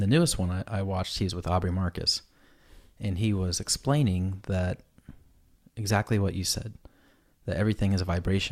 the newest one I, I watched, he's with Aubrey Marcus, and he was explaining that exactly what you said that everything is a vibration,